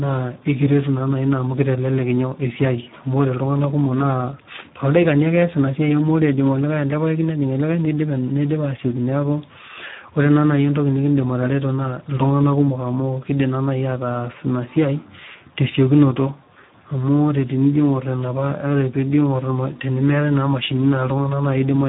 na ekiretu ina amu kitelelek esiai amu eas oltungani ele paeki nidim asioki neaku ore nai entoki nikidim arareto na ltunganak kumok amu kidim ataas esiai tesiokinoto amu ore tenijo aingu tenemeetae imashini